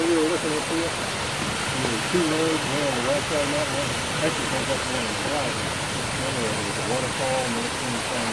you were looking up here. There were two roads, one on the right side and that one. Actually comes up one on the right. One of them was a waterfall and the next one was down